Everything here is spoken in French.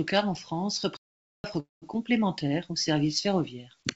autocar en France représente offre complémentaire aux services ferroviaires.